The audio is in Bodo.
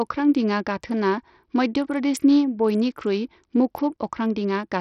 अख्रांदिङा गाथोनआ मध्य प्रदेशनि बयनिख्रुइ मुखुब अख्रांदिङा